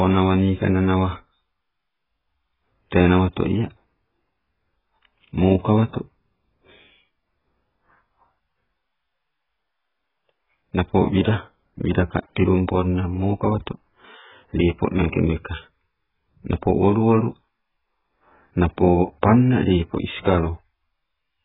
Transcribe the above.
Onawa nikkang nanawa, tee nawato ia, mokawato. Napo wila, wilaka pilum mpo nna mokawato lepo meeke meka. Napo woluwolu, panna lepo iskalo